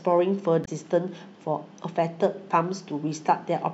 exploring further assistant for affected farms to restart their